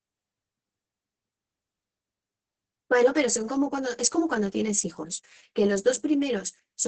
Bueno, pero son como cuando, es como cuando tienes hijos, que los dos primeros son